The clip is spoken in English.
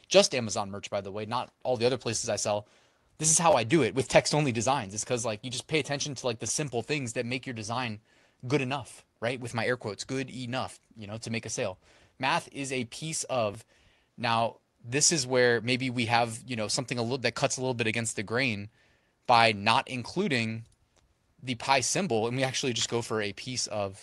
just Amazon merch by the way, not all the other places I sell. This is how I do it with text only designs. It's cuz like you just pay attention to like the simple things that make your design good enough, right? With my air quotes, good enough, you know, to make a sale. Math is a piece of now this is where maybe we have, you know, something a little that cuts a little bit against the grain by not including the pi symbol, and we actually just go for a piece of,